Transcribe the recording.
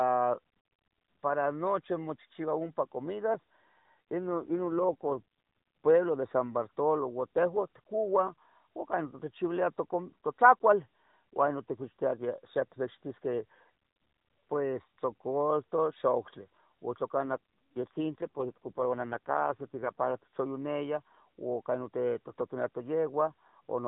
para, para nochi mochihchiua. ompa comidas inun Inun loco pueblo de San Bartoloh uon tehuon. itcouoah oncan totochchivilia tocom, tlotlacual, uo inun. set vechtisqueh pues toco. xovtli u tlo canah yetzintle pues itcoporouah nahnacasio. titzoyuneyah u ca inun te, tictotuneyah toyehuan. o